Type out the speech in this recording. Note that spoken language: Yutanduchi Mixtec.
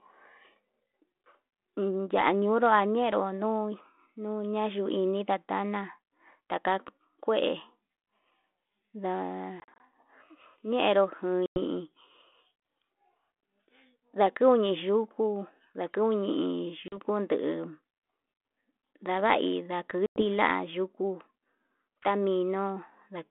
iin ña'a yunru ndañiero nuu nuu yanduu ini yata'ana taka kue nda ñieró njuini, ndakuini yuku ndakuni yuku ñee ndavai ndakuti la'a yuku ndaminu